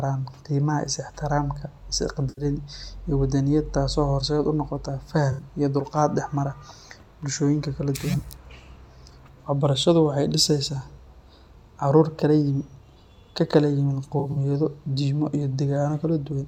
baraan qiimaha is-ixtiraamka, is-qadarin iyo wadaniyadda taasoo horseed u noqota faham iyo dulqaad dhexmara bulshooyinka kala duwan. Waxbarashadu waxay mideysaa caruur ka kala yimid qowmiyado, diimo iyo deegaano kala duwan